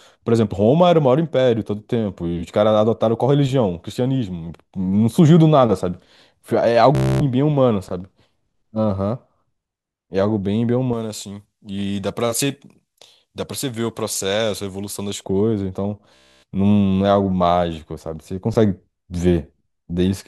Por exemplo, Roma era o maior império todo o tempo, e os caras adotaram qual religião? O Cristianismo. Não surgiu do nada, sabe? Foi- É algo bem humano, sabe? Aham. É algo bem, bem humano, assim. E dá pra você, dá pra você ver o processo, a evolução das coisas, então não é algo mágico, sabe? Você consegue ver. Daí isso